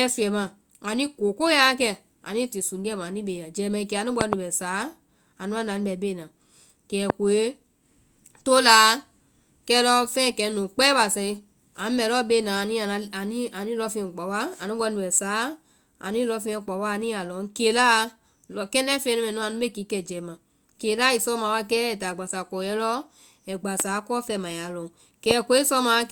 suɛ ma, anuĩ koko ya wa kɛ, anuĩ ti sunduɛ ma ani beea. Jɛima i ke anu bɔɛ nu bɛ saɔ, anuã nu wae anu bɛ bee na, kɛkoe, toláa, kɛ lɔ feŋɛ kɛ mu kpɛɛ bsae, anu bɛ lɔɔ bee na wa anuã anui lɔŋfeŋ kpao, anu bɔɛ nu bɛ saa, anuĩ lɔŋfeŋɛ kpao wa anu yaa lɔŋ. Keláa, kɛndɛ́ feŋɛ nu mɛ nu anu be kikɛ jɛima. Keláa i sɔma wa kɛ ai táa gbasa kɔiɛ lɔ ai kɔ fɛma a yaa lɔŋ, kɛkoe i sɔma wa